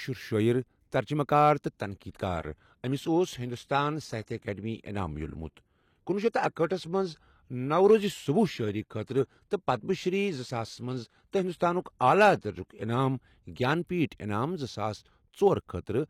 شٲیعر، تَرجَمہٕ کار تہٕ تَنقیٖد کار اَمِس اوس ہِندوستان ساہِتیا اکاڈمی انعام میلومُت۔ کنوہہ شتھ اکہٲٹھس مَنٛز نَوزوزِ صُبَح شٲیِری خٲطرٕ تہٕ پَدَم شِری، زٕ ساسس مَنٛز تہٕ ہِنٛدوستانُک اعلیٰ درجُک انعام جہانپِتھ انعام زٕ ساس ژور خٲطرٕ